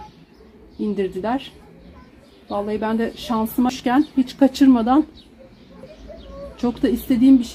indirdiler. Vallahi ben de şansıma görmüşken hiç kaçırmadan çok da istediğim bir